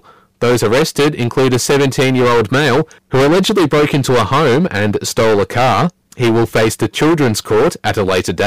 Those arrested include a 17 year old male who allegedly broke into a home and stole a car. He will face the Children's Court at a later